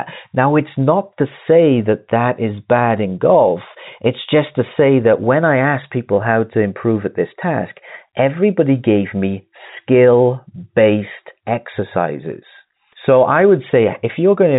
that. Now it's not to say that that is bad in golf. It's just to say that when I asked people how to improve at this task, everybody gave me skill based exercises. So I would say if you're going to